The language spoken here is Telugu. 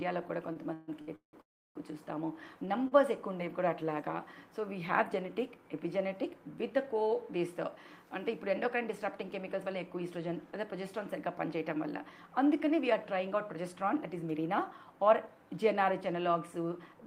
ఇండియాలో కూడా కొంతమందికి ఎక్కువ చూస్తాము నంబర్స్ ఎక్కువ ఉండేవి కూడా అట్లాగా so we have genetic epigenetic with the co these అంటే ఇప్పుడు ఎండోక్రైన్ డిస్ట్రాప్టింగ్ కెమికల్స్ వల్ల ఎక్కువ ఈస్ట్రోజన్ అదే ప్రొజెస్ట్రాన్ సరిగ్గా పనిచేయటం వల్ల అందుకనే we are trying out progesterone that is Mirena or GnRH analogues